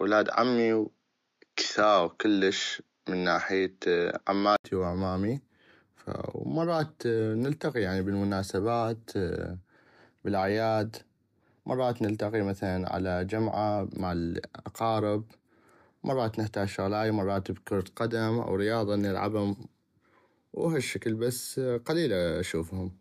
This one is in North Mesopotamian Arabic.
اولاد عمي كثاغ كلش من ناحية عماتي وعمامي ومرات نلتقي بل المناسبات بل الاعياد مرات نلتقي على جمعة مال اقارب مرات نحتاج شغاي مرات بكرة قدم او رياضة نلعبها وهشكل بس قليل اشوفهم.